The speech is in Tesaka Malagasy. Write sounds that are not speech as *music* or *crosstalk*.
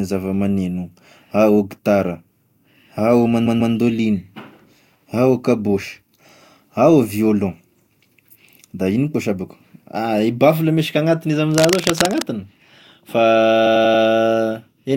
zava-magneno io, ao gitara, ao mandoliny, ao kabosy, ao violon, da ino koa sha ba ko, ah i baffle ma izy k'agnatiny izy amza zao ka s'agnatigny, fa *hesitation*